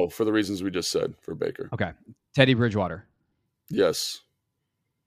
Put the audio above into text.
for the reasons we just said for Baker. Okay. Teddy Bridgewater. Yes.